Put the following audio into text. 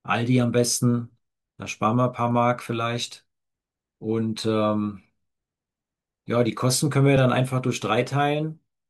Aldi am besten. Da sparen wir ein paar Mark vielleicht. Und ähm, ja, die Kosten können wir dann einfach durch drei teilen